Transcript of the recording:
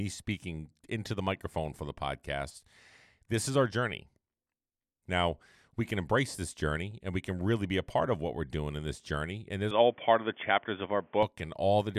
me speaking into the microphone for the podcast. This is our journey. Now, we can embrace this journey and we can really be a part of what we're doing in this journey. And it's all part of the chapters of our book and all the